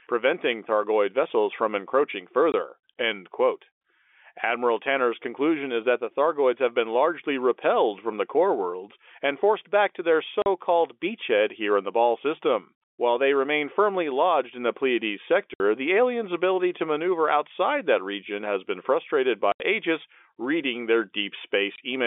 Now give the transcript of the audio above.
preventing Thargoid vessels from encroaching further, end quote. Admiral Tanner's conclusion is that the Thargoids have been largely repelled from the core worlds and forced back to their so called beachhead here in the Ball system. While they remain firmly lodged in the Pleiades sector, the aliens' ability to maneuver outside that region has been frustrated by Aegis reading their deep space